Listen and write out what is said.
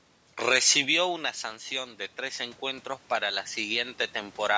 Recibió una sanción de tres encuentros para la siguiente temporada.